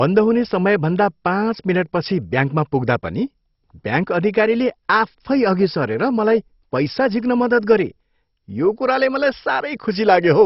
बन्द हुने समयभन्दा पाँच मिनेटपछि ब्याङ्कमा पुग्दा पनि ब्याङ्क अधिकारीले आफै अघि सरेर मलाई पैसा झिक्न मद्दत गरे, यो कुराले मलाई सारै खुसी लाग्यो हौ।